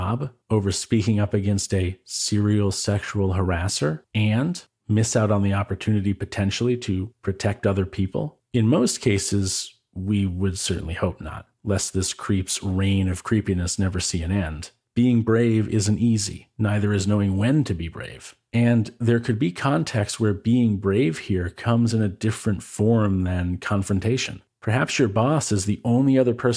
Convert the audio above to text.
job over speaking up against a serial sexual harasser and miss out on the opportunity potentially to protect other people? In most cases, we would certainly hope not, lest this creep's reign of creepiness never see an end being brave isn't easy, neither is knowing when to be brave. And there could be contexts where being brave here comes in a different form than confrontation. Perhaps your boss is the only other person